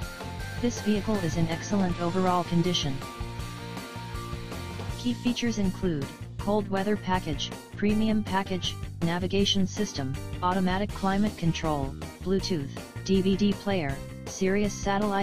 This vehicle is in excellent overall condition. Key features include Cold Weather Package, Premium Package, Navigation System, Automatic Climate Control, Bluetooth, DVD Player, Sirius Satellite